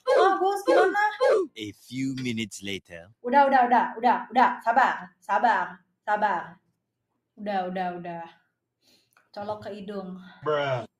bos gimana? A few minutes later. Udah, udah, udah, udah, udah. Sabar, sabar, sabar. Udah, udah, udah. Colok ke hidung. Bruh.